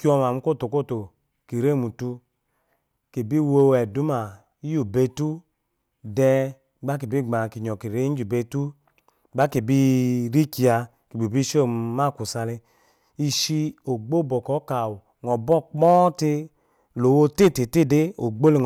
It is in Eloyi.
kótó kibi wo eduma lyi ubetu de gba kiba ma kiyɔ kibi wo ubetugba kibi rikiya kishe'ma kusa le ji ógbó uwu gbɔkwɔ oká ighi kpɔte lo wo tetede ógbó lei